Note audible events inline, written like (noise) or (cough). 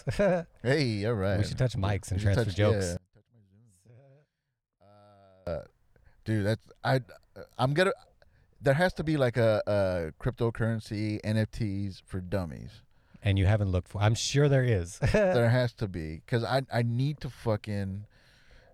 (laughs) Hey, all right. we should touch mics and transfer touch, jokes. Yeah, touch my zunes, (laughs) uh, dude, that's I. I'm gonna there has to be like a, a cryptocurrency NFTs for dummies. And you haven't looked for. I'm sure there is. (laughs) there has to be because I I need to fucking